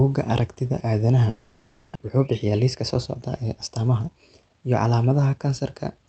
Bugga Aragtiyaha Aanadanaha wuxuu bixiyaa liiska soo socda ee astamaha iyo calaamadaha kansarka